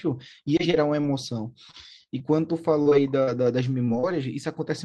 ia gerar uma emoção. E quando tu falou aí da, da- das memórias, isso acontece